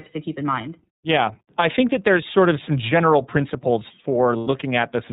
to keep in mind? Yeah. I think that there's sort of some general principles for looking at the